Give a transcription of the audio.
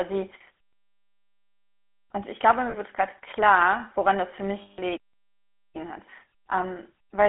sie und ich glaube, mir wird gerade klar, woran das für mich gelegen hat, ähm, weil